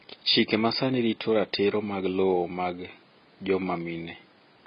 chike masani rito ratiro mag lowo mag jomamine